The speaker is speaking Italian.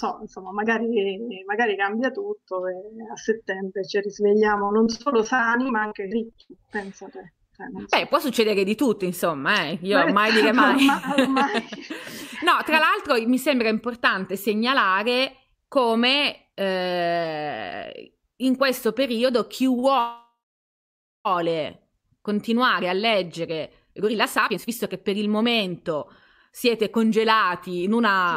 so insomma magari, magari, cambia tutto e a settembre ci risvegliamo non solo sani ma anche ricchi pensa te cioè, beh può succedere di tutto insomma eh. io beh, mai dire mai no tra l'altro mi sembra importante segnalare come eh, in questo periodo chi vuole continuare a leggere Gorilla Sapiens, visto che per il momento siete congelati in una